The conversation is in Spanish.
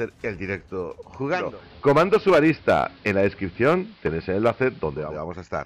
hacer el directo jugando. Comando Subarista. En la descripción tenéis el enlace donde vamos a estar.